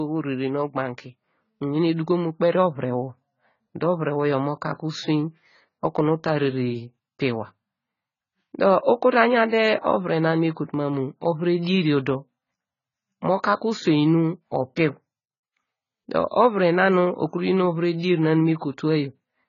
orere nu ogbanke uwane mu doku mu kperi ovure wor der ovure wor yor mọ ka kwo uswein okunu uta rere piua, dor ukuru ta yan te ovure na nu me kotu mam mu ovure dier yor dot, mọ ka kwo uswein nu opiu; dot ovure na nu okuru yin ovure dier na nu me kotua yor